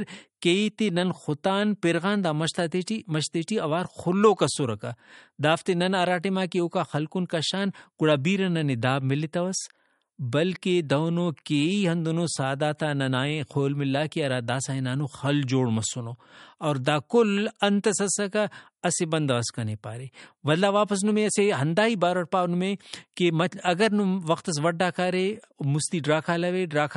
کیئی تے نن خُتان پرغان دا مش تا تہٹی مَش تے ٹی اوار خُلوک اسرکہ۔ دافتے نن ہراٹائما کہ اوکا خلکُن کشان گڑا بیرہ ننے دا ملتوس بلکہ داہنو کیئی ہندنو سادارتا ننا اے خول ملا کہ ہرا داسا ہنانو خل جوڑ مسنو۔ اور دا کل ہنتس اسکہ اسہ بندغس کنے پارے۔ ولدا واپس نمے اسہ ہنداہی باروٹ پاو نمے کہ اگر نم وختس وڈھ آ کارے مُستی ڈرھاکاو اے ڈرھاکالوا